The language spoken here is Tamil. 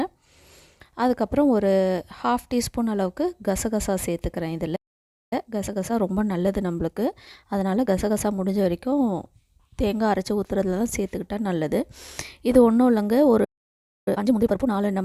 அதுக்கப்புறம் ஒரு ஹாஃப் டீஸ்பூன் அளவுக்கு கசகசா சேர்த்துக்கிறேன் இதில் கசகசா ரொம்ப நல்லது நம்மளுக்கு அதனால் கசகசா முடிஞ்ச வரைக்கும் தேங்காய் அரைச்சி ஊற்றுறதுல தான் சேர்த்துக்கிட்டா நல்லது இது ஒன்றும் இல்லைங்க ஒரு அஞ்சு முந்திரி பருப்பும் நாலு